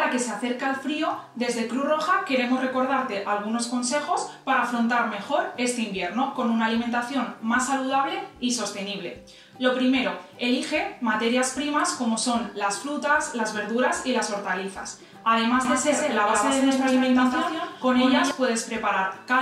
que se acerca el frío, desde Cruz Roja queremos recordarte algunos consejos para afrontar mejor este invierno con una alimentación más saludable y sostenible. Lo primero, elige materias primas como son las frutas, las verduras y las hortalizas. Además de ser la base de nuestra alimentación, con ellas puedes preparar